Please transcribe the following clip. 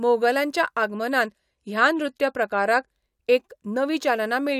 मोगलांच्या आगमनान, ह्या नृत्यप्रकाराक एक नवी चालना मेळ्ळी.